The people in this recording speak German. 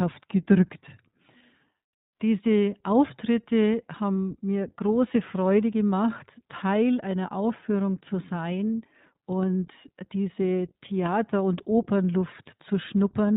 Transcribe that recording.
gedrückt. Diese Auftritte haben mir große Freude gemacht, Teil einer Aufführung zu sein und diese Theater- und Opernluft zu schnuppern.